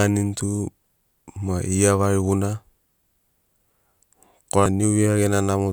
beraganini tu year variguna korana new year gena namo